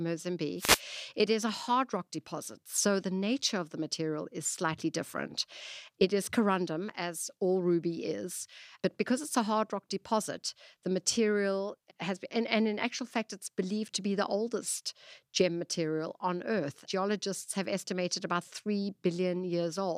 Mozambique. It is a hard rock deposit, so the nature of the material is slightly different. It is corundum, as all ruby is, but because it's a hard rock deposit, the material has been, and, and in actual fact, it's believed to be the oldest gem material on Earth. Geologists have estimated about 3 billion years old,